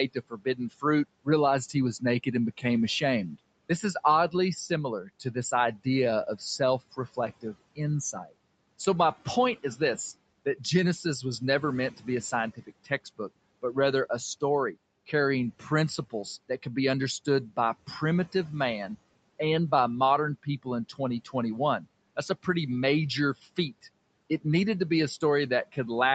ate the forbidden fruit, realized he was naked, and became ashamed. This is oddly similar to this idea of self reflective insight. So, my point is this that Genesis was never meant to be a scientific textbook, but rather a story carrying principles that could be understood by primitive man and by modern people in 2021. That's a pretty major feat it needed to be a story that could